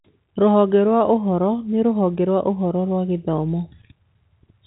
Rũhonge rwa ũhoro nĩ rũhonge rwa ũhoro rwa gĩthomo.